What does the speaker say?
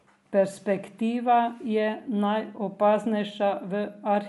Perspektiva je najopaznejša v